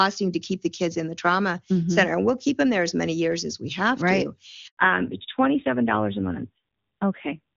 costing to keep the kids in the trauma mm-hmm. center? And we'll keep them there as many years as we have right. to. Um, it's twenty seven dollars a month. Okay,